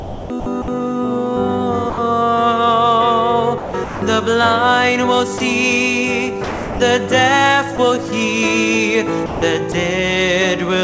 The blind will see, the deaf will hear, the dead will